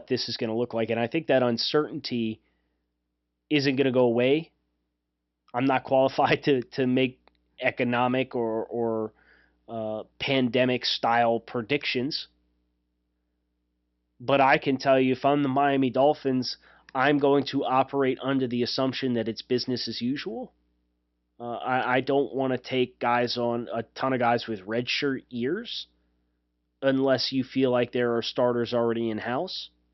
this is going to look like. And I think that uncertainty isn't going to go away. I'm not qualified to, to make economic or or uh, pandemic style predictions. But I can tell you, if I'm the Miami Dolphins, I'm going to operate under the assumption that it's business as usual. Uh, I, I, don't want to take guys on a ton of guys with red shirt years unless you feel like there are starters already in house.